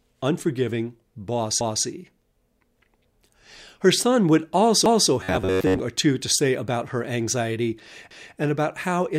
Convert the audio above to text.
unforgiving, bossy. Her son would also have a thing or two to say about her anxiety and about how it